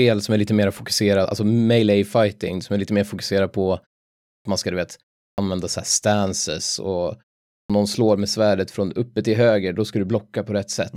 som är lite mer fokuserat, alltså melee fighting som är lite mer fokuserat på man ska du vet, använda så här stances och om någon slår med svärdet från uppe till höger då ska du blocka på rätt sätt.